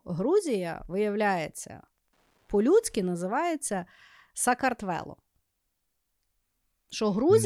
Грузія, виявляється, по-людськи називається Сакартвело. Що Грузія